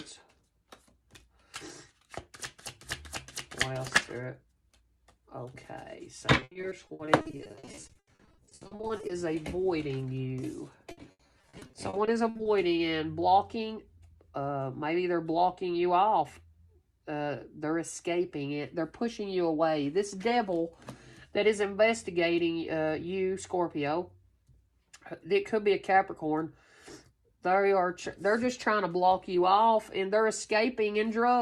Wild Spirit? Okay, so here's what it is. Someone is avoiding you. Someone is avoiding and blocking. Uh, maybe they're blocking you off. Uh, they're escaping it. They're pushing you away. This devil that is investigating uh, you, Scorpio, it could be a Capricorn. They are they're just trying to block you off, and they're escaping in drugs.